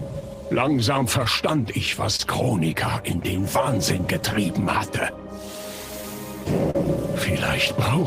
Langsam verstand ich, was Chronika in den Wahnsinn getrieben hatte. Vielleicht brauchen